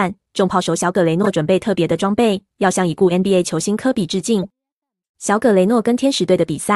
重炮手小葛雷诺准备特别的装备，要向已故 NBA 球星科比致敬。小葛雷诺跟天使队的比赛，